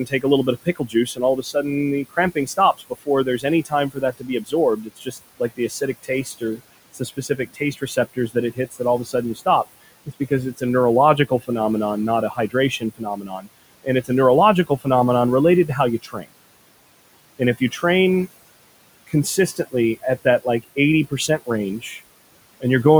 take a little bit of pickle juice and all of a sudden the cramping stops before there's any time for that to be absorbed it's just like the acidic taste or it's the specific taste receptors that it hits that all of a sudden you stop it's because it's a neurological phenomenon not a hydration phenomenon and it's a neurological phenomenon related to how you train and if you train consistently at that like 80% range and you're going